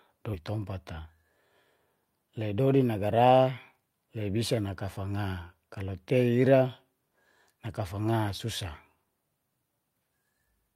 dodi ni tompat a. Le dodi nagara le bisa nakafanga, kalau tei ira nakfanga susah.